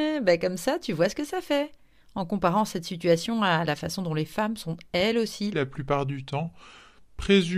ben comme ça, tu vois ce que ça fait. En comparant cette situation à la façon dont les femmes sont elles aussi, la plupart du temps, présumées